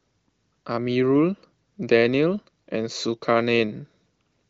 Amirul Daniel and Zulkarnain